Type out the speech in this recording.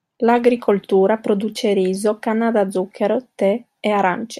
L'agricoltura produce riso, canna da zucchero, tè e arance.